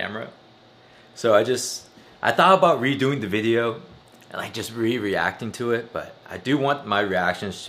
camera. So I just, I thought about redoing the video and like just re-reacting to it, but I do want my reactions to